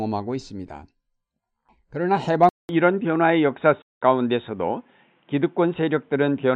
경험하고 있습니다. 그러나 해방 후 이런 변화의 역사 가운데서도 기득권 세력들은